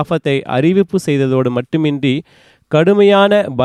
ஹிலாஃபத்தை அறிவிப்பு செய்ததோடு மட்டுமின்றி கடுமையான